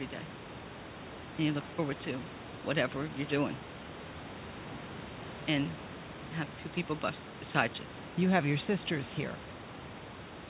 day and you look forward to whatever you're doing and have two people beside you you have your sisters here